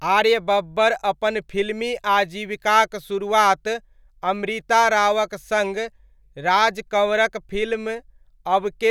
आर्य बब्बर अपन फिल्मी आजीविकाक सुरुआत अमृता रावक सङ्ग राज कँवरक फिल्म अबके